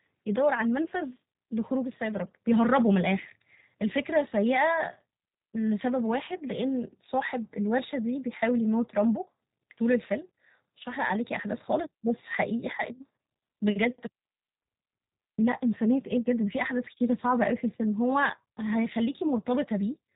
يدور عن منفذ لخروج السيد رامبو بيهربه من الآخر الفكرة سيئة لسبب واحد لأن صاحب الورشة دي بيحاول يموت رامبو طول الفيلم مش هحرق عليكي أحداث خالص بس حقيقي حقيقي بجد لا إنسانية إيه بجد ده في أحداث كتيرة صعبة أوي في الفيلم هو هيخليكي مرتبطة بيه